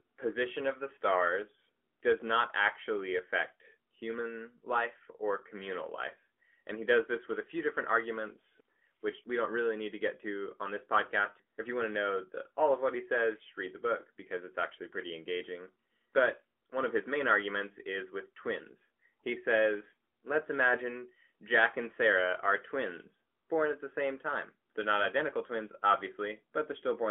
position of the stars does not actually affect human life or communal life. And he does this with a few different arguments, which we don't really need to get to on this podcast. If you want to know the, all of what he says, just read the book because it's actually pretty engaging. But one of his main arguments is with twins. He says, Let's imagine Jack and Sarah are twins, born at the same time. They're not identical twins, obviously, but they're still born